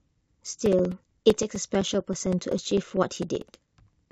still IT takes A special person to achieve what he did